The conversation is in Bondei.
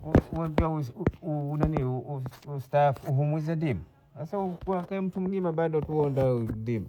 wa kustaafu sasa mtu mwingine bado tu